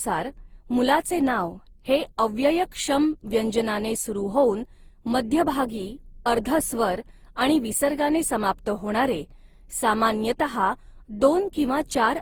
मुलाचे नाव हे अव्ययक्षम व्यंजनाने सुरू होऊन मध्यभागी अर्धस्वर आणि विसर्गाने समाप्त होणारे, सामान्यतहा दोन किंवा चार